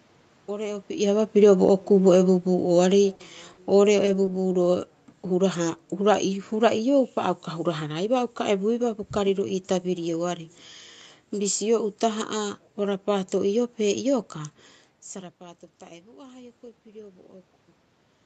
ore'oopi'e- haabaa pirio bo okuu bo ebubuu'ooarei oo'ore o ebubuuro huraha huraiu hura'ioupa a uka huraibaa a uka ebuibaa bo kariro ii tabirioarei. Bisio uta'aha orapaato'iopee iokaa, sa rapaatopita ebu'aha hioko'i pirio bo okuu.